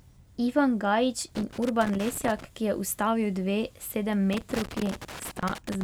Ivan Gajić in Urban Lesjak, ki je ustavil dve sedemmetrovki, sta